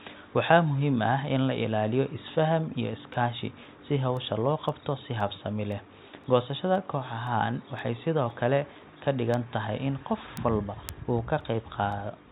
Waxaa muhiim ah in la ilaaliyo isfaham iyo iskaashi si hawsha loo qabto si habsami leh. Goosashada koox ahaan waxay sidoo kale ka dhigan tahay in qof walba uu ka qeyb